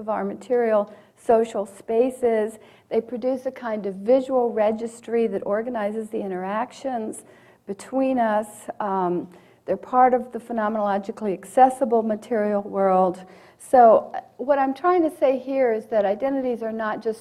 of our material social spaces. They produce a kind of visual registry that organizes the interactions between us. Um, they're part of the phenomenologically accessible material world. So uh, what I'm trying to say here is that identities are not just